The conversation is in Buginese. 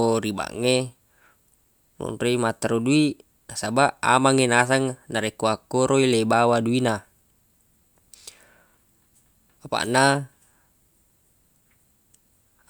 ri bangnge nonro mattaro dui nasabaq amangngi naseng narekko akkoro i le bawa dui na afaq na